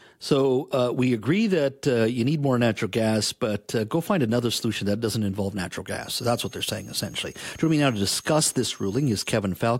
So uh, we agree that uh, you need more natural gas, but uh, go find another solution that doesn't involve natural gas. So that's what they're saying essentially. Joining me now to discuss this ruling is Kevin Falcon,